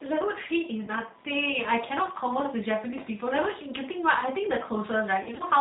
level three is nothing I cannot converse with Japanese people level three getting what I think the closest right you know